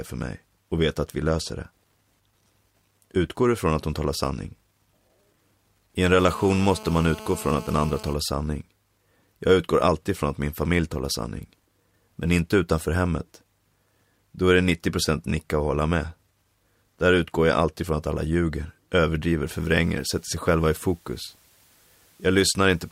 för mig och veta att vi löser det. Utgår du från att hon talar sanning? I en relation måste man utgå från att den andra talar sanning. Jag utgår alltid från att min familj talar sanning. Men inte utanför hemmet. Då är det 90% nicka och hålla med. Där utgår jag alltid från att alla ljuger, överdriver, förvränger, sätter sig själva i fokus. Jag lyssnar inte